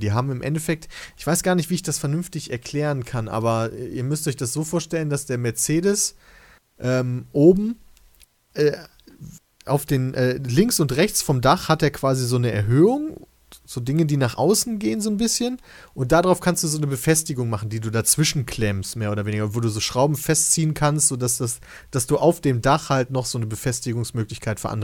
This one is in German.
Die haben im Endeffekt, ich weiß gar nicht, wie ich das vernünftig erklären kann, aber äh, ihr müsst euch das so vorstellen, dass der Mercedes ähm, oben äh, auf den äh, links und rechts vom Dach hat er quasi so eine Erhöhung so Dinge, die nach außen gehen so ein bisschen. Und darauf kannst du so eine Befestigung machen, die du dazwischen klemmst, mehr oder weniger, wo du so Schrauben festziehen kannst, sodass das, dass du auf dem Dach halt noch so eine Befestigungsmöglichkeit für andere